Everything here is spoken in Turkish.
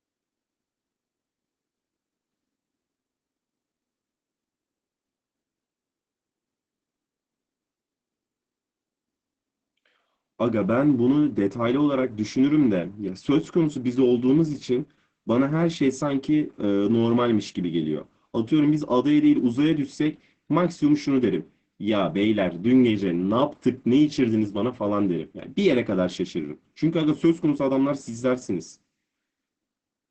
Aga ben bunu detaylı olarak düşünürüm de ya söz konusu biz olduğumuz için bana her şey sanki e, normalmiş gibi geliyor. Atıyorum biz adaya değil uzaya düşsek maksimum şunu derim. Ya beyler dün gece ne yaptık ne içirdiniz bana falan derim. Yani bir yere kadar şaşırırım. Çünkü aga söz konusu adamlar sizlersiniz.